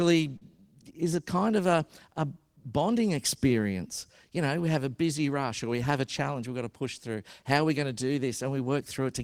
actually is a kind of a, a bonding experience. You know, we have a busy rush or we have a challenge we've got to push through. How are we going to do this? And we work through it